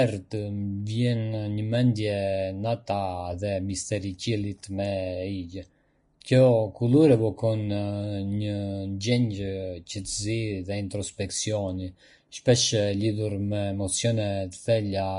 errët, më vijnë në mendje nata dhe misteri i qiellit me yje. Kjo kulur evokon një ndjenjë qetësie dhe introspeksioni, shpesh e lidhur me emocione të thella